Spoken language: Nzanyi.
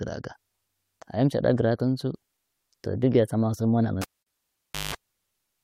gɨraga ahim chaɗ gɨrakɨh tsu to dɨgɨya tsama sɚ mwanamɨn